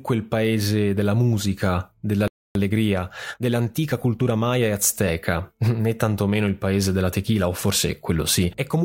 quel paese della musica, dell'allegria, dell'antica cultura maya e azteca, né tantomeno il paese della tequila, o forse quello sì. È